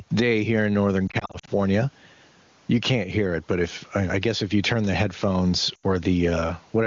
day here in Northern California. You can't hear it, but if I guess if you turn the headphones or the uh, whatever